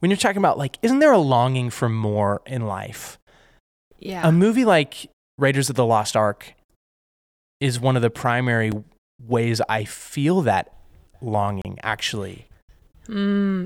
when you're talking about like, isn't there a longing for more in life? Yeah. A movie like Raiders of the Lost Ark is one of the primary ways I feel that longing actually. Mm,